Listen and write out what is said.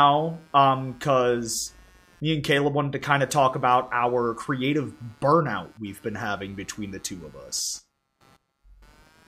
now, um, because me and Caleb wanted to kind of talk about our creative burnout we've been having between the two of us.